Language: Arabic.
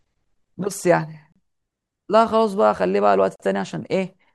بس يعني لا خلاص بقى خليه بقى الوقت تاني عشان ايه